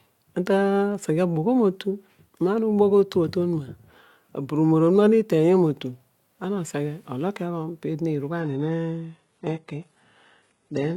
ana ta seghe aboghom otu amem ana uru bogh otu bho to onuma aburu mor onuma olo iteeny io motu pana oseghe oloki oyom peedi narugh gha nieki den